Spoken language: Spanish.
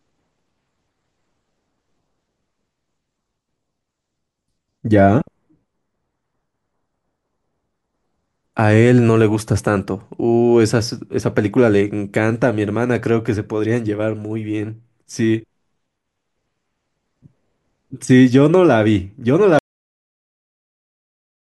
Ya. A él no le gustas tanto. Uh, esa, esa película le encanta a mi hermana, creo que se podrían llevar muy bien. Sí, sí, yo no la vi, yo no la de